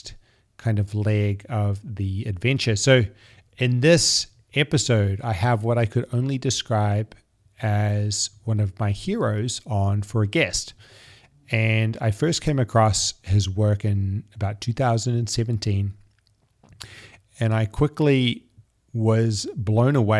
kind of leg of the adventure. So in this episode, I have what I could only describe as one of my heroes on for a guest. And I first came across his work in about 2017. And I quickly was blown away